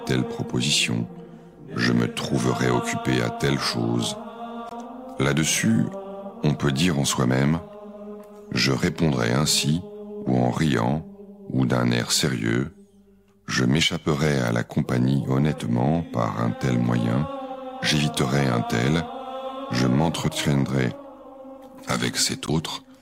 telle proposition, je me trouverai occupé à telle chose, Là-dessus, on peut dire en soi-même ⁇ Je répondrai ainsi, ou en riant, ou d'un air sérieux, je m'échapperai à la compagnie honnêtement par un tel moyen, j'éviterai un tel, je m'entretiendrai avec cet autre,